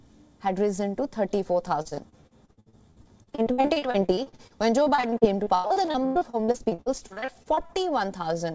had risen to 34,000. In 2020, when Joe Biden came to power, the number of homeless people stood at 41,000